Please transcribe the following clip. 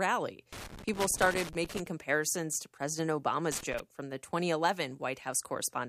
rally. People started making comparisons to President Obama's joke from the 2011 White House Correspondents'